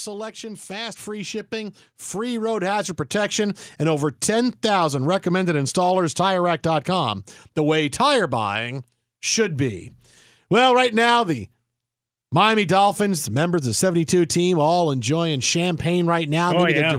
selection, fast free shipping, free road hazard protection, and over 10,000 recommended installers. TireRack.com, the way tire buying should be. Well, right now, the Miami Dolphins, the members of the 72 team, all enjoying champagne right now. Oh, Maybe oh, yeah. they're